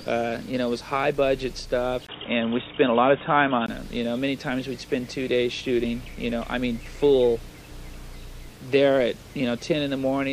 Uh, you know, it was high budget stuff, and we spent a lot of time on them. You know, many times we'd spend two days shooting. You know, I mean, full there at you know 10 in the morning